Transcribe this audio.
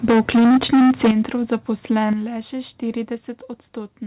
bo v kliničnem centru zaposlen le še štiridesetodstotno.